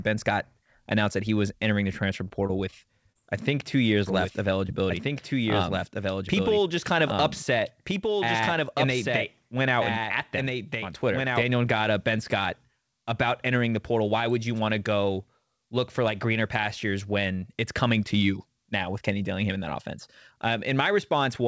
Ben Scott announced that he was entering the transfer portal with, I think, two years left of eligibility. Um, people just kind of upset at, and they they went out and at them on Twitter. Daniyel Ngata, Ben Scott, about entering the portal. Why would you want to go look for like greener pastures when it's coming to you now with Kenny Dillingham in that offense. Um, and my response